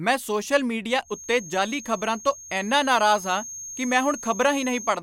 ਮੈਂ social media ਉੱਤੇ ਜਾਅਲੀ ਖ਼ਬਰਾਂ ਤੋਂ ਇੰਨਾ ਨਾਰਾਜ਼ ਹਾਂ ਕਿ ਮੈਂ ਹੁਣ ਖ਼ਬਰਾਂ ਹੀ ਨਹੀਂ